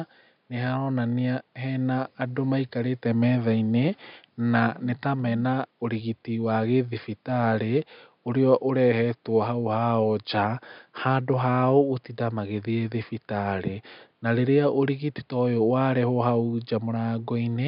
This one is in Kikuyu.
nĩharonania hena andũ maikarĩte metha-inĩ na nĩta mena ũrigiti wa gĩthibitarĩ ũrĩa ũrehetwo haũ hao nja. Handũ ha gũtinda magĩthiĩ thibitarĩ. Na rĩrĩa ũrigiti ta ũyũ warehwo haũ nja mũrango-inĩ